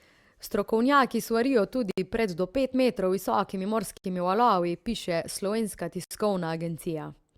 Strokovnjaki svarijo tudi pred do pet metrov visokimi morskimi valovi, piše Slovenska tiskovna agencija.